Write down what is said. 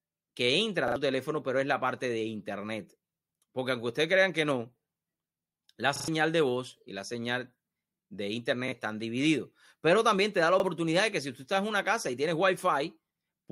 que entra a tu teléfono, pero es la parte de internet. Porque aunque ustedes crean que no, la señal de voz y la señal de Internet están divididos. Pero también te da la oportunidad de que si tú estás en una casa y tienes wifi